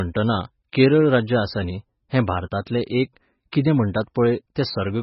म्हणटना, केरळ राज्य आसा न्ही, हें भारतांतलें एक, कितें म्हणटात पळय, तें सर्ग